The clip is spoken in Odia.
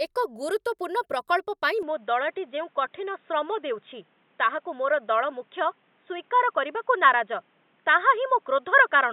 ଏକ ଗୁରୁତ୍ୱପୂର୍ଣ୍ଣ ପ୍ରକଳ୍ପ ପାଇଁ ମୋ ଦଳଟି ଯେଉଁ କଠିନ ଶ୍ରମ ଦେଉଛି, ତାହାକୁ ମୋର ଦଳମୁଖ୍ୟ ସ୍ୱୀକାର କରିବାକୁ ନାରାଜ, ତାହା ହିଁ ମୋ କ୍ରୋଧର କାରଣ।